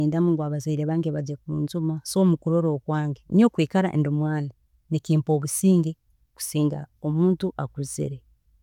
kugendamu ngu abazaire bange bajye kunjuma so nyowe mukurola okwange, nyowe kwikara ndi mwaana nikimpa obusinge kukiraho kuba muntu mukuru